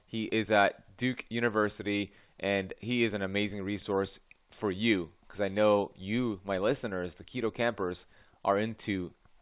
He is at Duke University, and he is an amazing resource for you because I know you, my listeners, the keto campers, are into